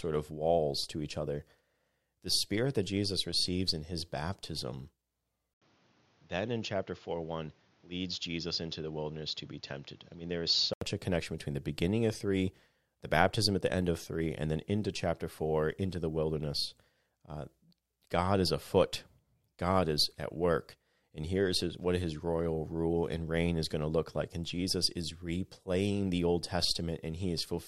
sort of walls to each other the spirit that Jesus receives in his baptism, then in chapter 4 1, leads Jesus into the wilderness to be tempted. I mean, there is such a connection between the beginning of 3, the baptism at the end of 3, and then into chapter 4, into the wilderness. Uh, God is afoot, God is at work. And here is his, what his royal rule and reign is going to look like. And Jesus is replaying the Old Testament and he is